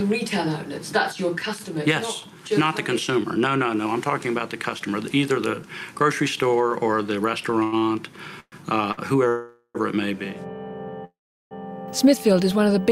the retail outlets. That's your customer. Yes, not, not the consumer. No, no, no. I'm talking about the customer, either the grocery store or the restaurant, uh, whoever it may be. Smithfield is one of the